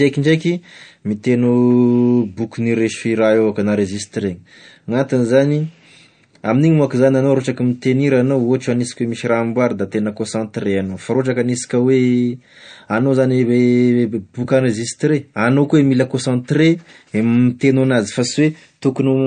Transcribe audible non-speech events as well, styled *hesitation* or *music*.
kindraikindraiky mitegno *hesitation* boky niraisi- fira- avao ka gn'enregistreny, gn'antony zany amin'ny manko zany anao raha ohatra ka mitegno hira anao ohatra hanesika hoe misy raha amboary da tena concentré anao fa raha ohatra ka hanisika hoe anao zany v- boky enregistré anao koa e mila concentré i mitegno anazy fa sy hoe tokony